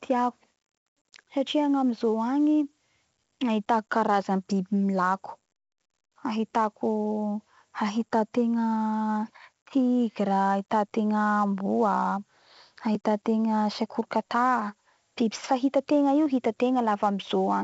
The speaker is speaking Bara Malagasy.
tiako satria amy zoo agny ny ahitako karazambiby lako ahitako ahitategna tigra ahitategna amboa ahitategna biby tsy fahitategna io hitategna lafa amy zoo